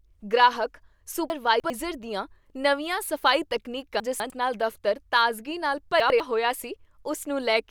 ਗ੍ਰਾਹਕ ਸੁਪਰਵਾਈਜ਼ਰ ਦੀਆਂ ਨਵੀਆਂ ਸਫ਼ਾਈ ਤਕਨੀਕਾਂ ਜਿਸ ਨਾਲ ਦਫਤਰ ਤਾਜ਼ਗੀ ਨਾਲ ਭਰਿਆ ਹੋਇਆ ਸੀ ਉਸ ਨੂੰ ਲੈ ਕੇ